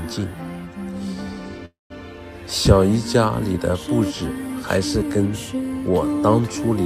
径。小姨家里的布置还是跟我当初离